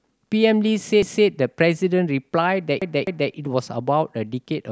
P M Lee said the president replied that it was about a decade